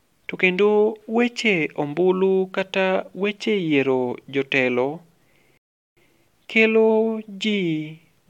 To kendo weche ombulu kata weche yiero jotelo kelo ji